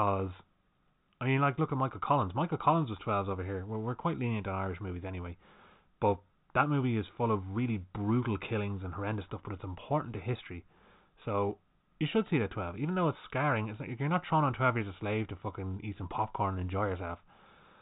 because I mean, like, look at Michael Collins. Michael Collins was 12s over here. We're, we're quite lenient on Irish movies anyway. But that movie is full of really brutal killings and horrendous stuff, but it's important to history. So you should see it at 12. Even though it's scarring, it's like you're not thrown on 12 years a slave to fucking eat some popcorn and enjoy yourself.